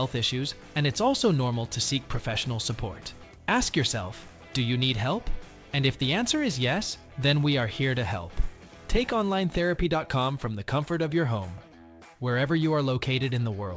health issues, and it's also normal to seek professional support. Ask yourself, do you need help? And if the answer is yes, then we are here to help. Take onlinetherapy.com from the comfort of your home, wherever you are located in the world.